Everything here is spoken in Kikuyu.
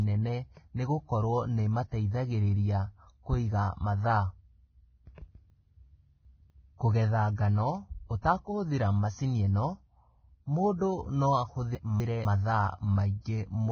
mĩnene nĩ gũkorwo nĩ ĩmateithagĩrĩria kũiga mathaa. Kũgetha ngano ũtakũhũthĩra macini ĩno, mũndũ no ahũthĩre mathaa maingĩ